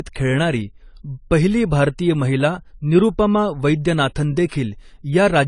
खेळणारी पहिली भारतीय महिला निरुपमा वैद्यनाथन देखील या